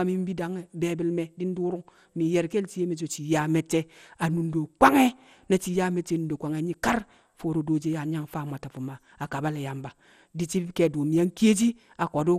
mi̱ mbi dange̱ be̱e̱bi̱l me̱ di̱ ndu̱u̱ru̱ng, mi̱ nye̱rke̱l shiye mi̱ so̱ shii yaa me̱cce̱ a nundo kwange̱, na shii nyaa me̱cce̱ a nundo kwange̱ di̱ kar re̱ nye̱e fo̱o̱ro̱ dooshi e yaa nyi̱ yang faa mwata fu̱m a- a kabal Yamba. Di̱ shi̱ ke̱e̱di̱ mi̱ yang kiyeshi a ko̱du̱